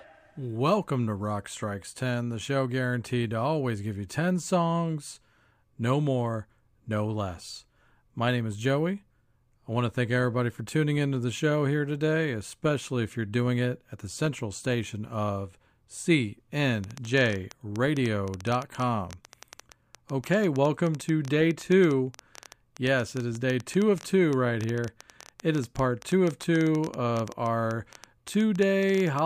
Strikes 10, the show guaranteed to always give you 10 songs, no more, no less. My name is Joey. I want to thank everybody for tuning into the show here today, especially if you're doing it at the central station of cnjradio.com. Okay, welcome to day two. Yes, it is day two of two right here. It is part two of two of our two day